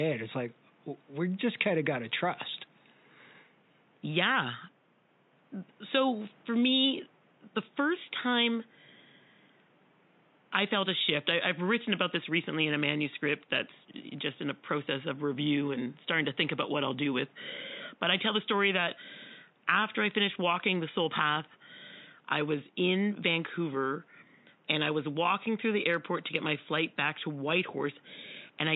And it's like, we just kind of got to trust. Yeah. So for me, the first time I felt a shift, I, have written about this recently in a manuscript that's just in a process of review and starting to think about what I'll do with. But I tell the story that after I finished walking the Soul Path, I was in Vancouver and I was walking through the airport to get my flight back to Whitehorse. And I